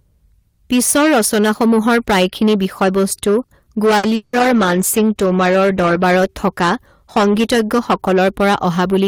পিছৰ ৰচনাসমূহৰ প্ৰায়খিনি বিষয়বস্তু গোৱালিয়ৰৰ মান সিং টোমাৰৰ দৰবাৰত থকা সংগীতজ্ঞসকলৰ পৰা অহা বুলি